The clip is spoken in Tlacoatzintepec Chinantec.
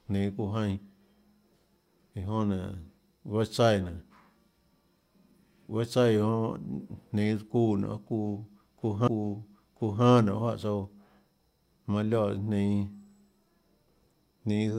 jninå çuuã jainã iã jonã nénå guéâ tsaíã nénå guéâ tsaíã nénå jonã jninås çuuã nionê çuuã çuuã janâ nionê juáhã tsouã manã lioè jninå jninå